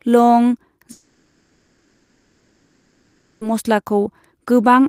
लं, मस्लाखौ गोबां